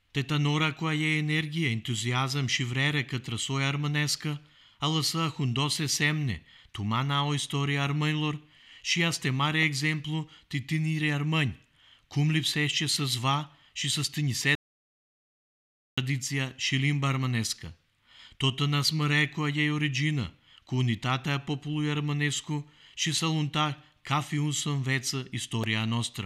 Tetanora cu a ei energie, entuziasm și vrere către soia armânească, a lăsat hundose semne, tumana o istorie armănilor și este mare exemplu de tinire armăni, cum lipsește să zva și să stânisească tradiția și limba armănescă. Tot în asmărea cu a ei origină, cu unitatea poporului armănescu și să lunta ca fiul să înveță istoria noastră.